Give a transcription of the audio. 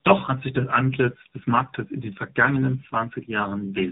Doch hat sich das Antlitz des Marktes in den vergangenen zwanzig Jahren wesentlich